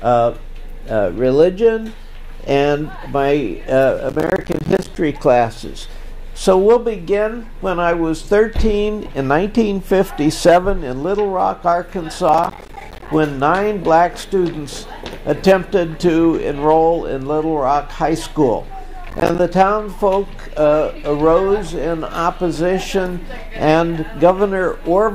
uh, uh, religion, and my uh, American history classes. So we'll begin when I was 13 in 1957 in Little Rock, Arkansas, when nine black students attempted to enroll in Little Rock High School and the townfolk uh, arose in opposition, and Governor Orville